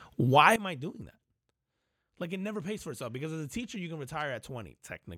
Why am I doing that? Like it never pays for itself because as a teacher, you can retire at 20, technically.